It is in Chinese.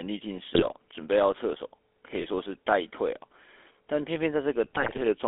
力尽失哦，准备要撤手，可以说是待退哦。但偏偏在这个待退的状